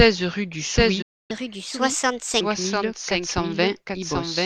seize rue du Souy, soixante-cinq mille quatre cent vingt Ibos